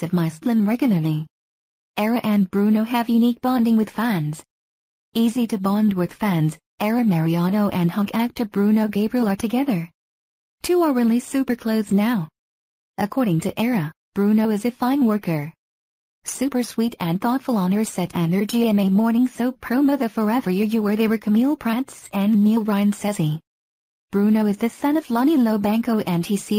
of MySlim regularly. Ayra and Bruno have unique bonding with fans. Easy to bond with fans, Ayra Mariano and hunk actor Bruno Gabriel are together. Two are really super close now. According to Ayra, Bruno is a fine worker, Super sweet and thoughtful on her set and their GMA morning soap promo The Forever You You Were They were Camille Prats and Neil Ryan Sese. Bruno is the son of Lonnie Lobanco and he sees